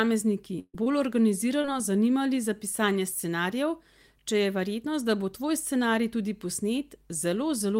posamezniki bolj organizirano zanimali za pisanje scenarijev, če je verjetnost, da bo tvoj scenarij tudi posnet, zelo, zelo